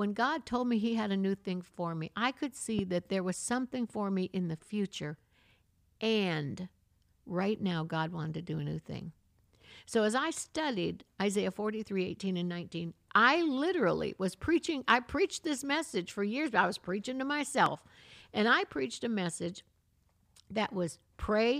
when God told me He had a new thing for me, I could see that there was something for me in the future. And right now, God wanted to do a new thing. So as I studied Isaiah 43, 18, and 19, I literally was preaching, I preached this message for years, but I was preaching to myself. And I preached a message that was pray,